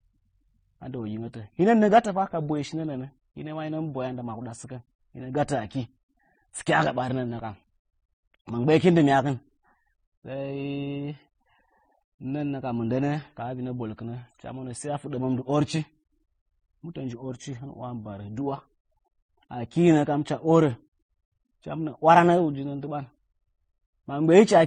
Hinənnə gatənnəfa ka boye shinə, hinə mɨbwaya nda mahuɗa sɨkən akɨ tsikyəga ɓarinə nə kam. Ma gbə ikin dimyəkɨn, sai nə kam mindənə a vinə orchi hɨcha monə sai a fuɗɗəməm dɨ orchi, mutə nji orchi? Hɨn mɨ uya mɨ barə. Akɨ nə kam hɨcha orə, hɨcha minə warana uyingən ndɨban. Ma mgbaichi